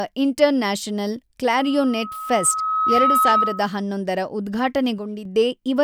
inter national clarinet fest ಎರಡು ಸಾವಿರದ ಹನ್ನೊಂದರ ಉದ್ಘಾಟನೆಗೊಂಡಿದ್ದೇ ಇವರ